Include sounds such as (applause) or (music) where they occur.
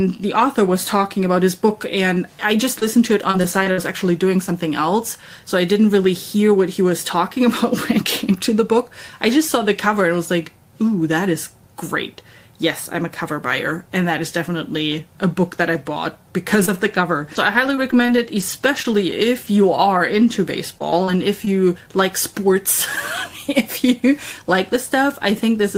the author was talking about his book and i just listened to it on the side i was actually doing something else so i didn't really hear what he was talking (laughs) about when it came into the book. I just saw the cover and was like, ooh, that is great. Yes, I'm a cover buyer, and that is definitely a book that I bought because of the cover. So I highly recommend it, especially if you are into baseball and if you like sports. (laughs) if you like this stuff, I think this